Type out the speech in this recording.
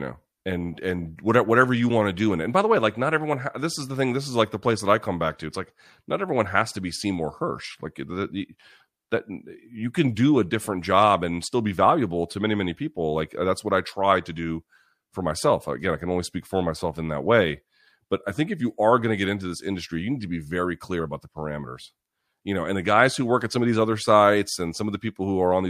know, and and whatever you want to do in it. And by the way, like not everyone. Ha- this is the thing. This is like the place that I come back to. It's like not everyone has to be Seymour Hersh. Like the, the, that you can do a different job and still be valuable to many many people. Like that's what I try to do for myself. Again, I can only speak for myself in that way. But I think if you are going to get into this industry, you need to be very clear about the parameters. You know, and the guys who work at some of these other sites and some of the people who are on these